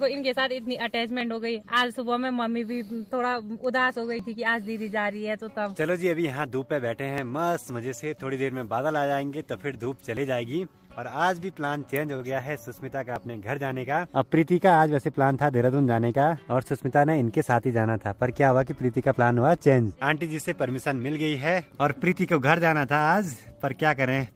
इनके साथ इतनी अटैचमेंट हो गई आज सुबह में मम्मी भी थोड़ा उदास हो गई थी कि आज दीदी जा रही है तो तब चलो जी अभी यहाँ धूप पे बैठे हैं मस्त मजे से थोड़ी देर में बादल आ जाएंगे तो फिर धूप चले जाएगी और आज भी प्लान चेंज हो गया है सुष्मिता का अपने घर जाने का अब प्रीति का आज वैसे प्लान था देहरादून जाने का और सुष्मिता ने इनके साथ ही जाना था पर क्या हुआ कि प्रीति का प्लान हुआ चेंज आंटी जी से परमिशन मिल गई है और प्रीति को घर जाना था आज पर क्या करें